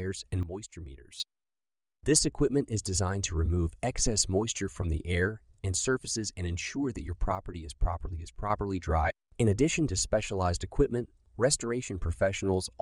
and moisture meters. This equipment is designed to remove excess moisture from the air and surfaces and ensure that your property is properly is properly dry. In addition to specialized equipment, restoration professionals